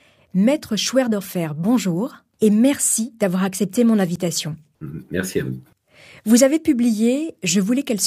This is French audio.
Maître Schwerdorfer, bonjour et merci d'avoir accepté mon invitation. Merci à vous. Vous avez publié Je voulais qu'elle se